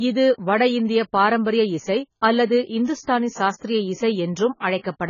இது வட இந்திய பாரம்பரிய இசை அல்லது இந்துஸ்தானி சாஸ்திரிய இசை என்றும் அழைக்கப்படலாம்.